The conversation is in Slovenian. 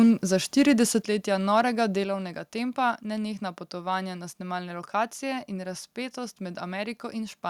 za štiri desetletja norega delovnega tempa, nenehna potovanja na snemalne lokacije in razpetost med Ameriko in